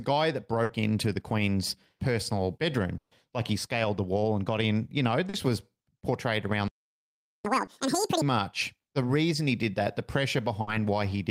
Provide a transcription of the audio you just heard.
guy that broke into the Queen's personal bedroom, like he scaled the wall and got in. You know, this was portrayed around the world, and he pretty much the reason he did that, the pressure behind why he